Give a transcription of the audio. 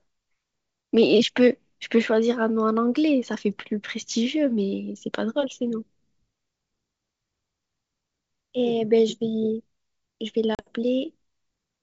Mais je peux, je peux choisir un nom en anglais. Ça fait plus prestigieux, mais c'est pas drôle, c'est non. Eh ben, je vais, je vais l'appeler.